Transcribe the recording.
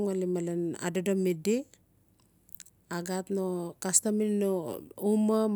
cale adodo mi di a xat no castam in uma